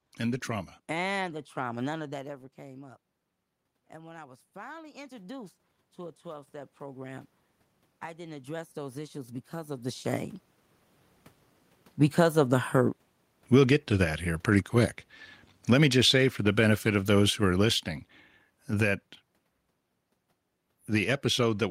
And the trauma. And the trauma. None of that ever came up. And when I was finally introduced to a 12 step program, I didn't address those issues because of the shame, because of the hurt We'll get to that here pretty quick. Let me just say, for the benefit of those who are listening, that the episode that